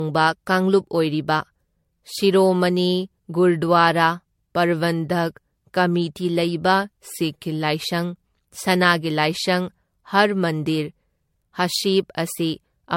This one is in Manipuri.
ꯊꯣꯡꯕ ꯀꯥꯡꯂꯨꯞ ꯑꯣꯏꯔꯤꯕ ꯁꯤꯔꯣꯃꯅꯤ ꯒꯨꯔꯗ꯭ꯋꯥꯔꯥ ꯄꯔꯕꯟꯙꯛ ꯀꯝꯃꯤꯇꯤ ꯂꯩꯕ ꯁꯤꯈꯀꯤ ꯂꯥꯏꯁꯪ, ꯁꯅꯥꯒꯤ ꯂꯥꯏꯁꯪ ꯍꯔꯃꯟꯗꯤꯔ ꯁꯥꯍꯤꯕ ꯑꯁꯤ